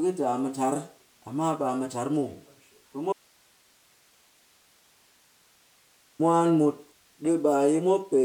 ka te a mu tar, amma ɓe a mu tar muw. Ɓe mop, mwaan mut, ɓe baa yi mop pee